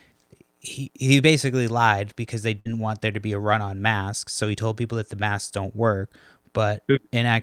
he, he basically lied because they didn't want there to be a run on masks so he told people that the masks don't work but in actual